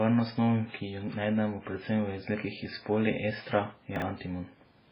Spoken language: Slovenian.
nevarna snov, ki jo najdemo predvsem v izdelkih iz poliestra je antimon.